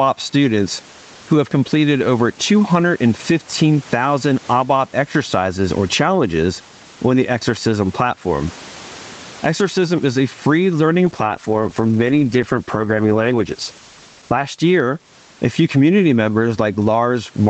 students who have completed over 215,000 ABAP exercises or challenges on the Exercism platform. Exercism is a free learning platform for many different programming languages. Last year, a few community members like Lars,